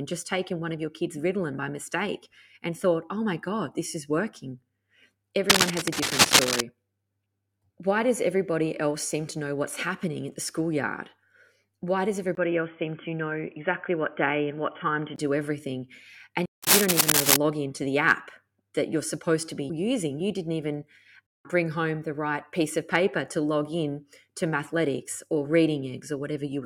and just taken one of your kids' Ritalin by mistake and thought, oh my God, this is working. Everyone has a different story. Why does everybody else seem to know what's happening at the schoolyard? why does everybody else seem to know exactly what day and what time to do everything? And you don't even know the login to the app that you're supposed to be using. You didn't even bring home the right piece of paper to log in to Mathletics or reading eggs or whatever you were